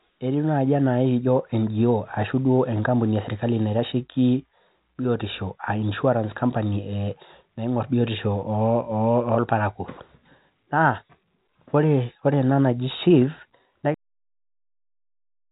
etiu naji anaa ekijo NGO ashu duo enkampuni esirkali naitasheiki e naitasheiki bitisho aa insurance company naingor biotisho oo orparakuo . Kake ore ena naji SHIF